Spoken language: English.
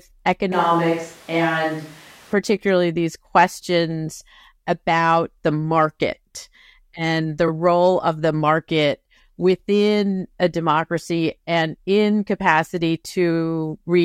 economics and particularly these questions about the market and the role of the market within a democracy and in capacity to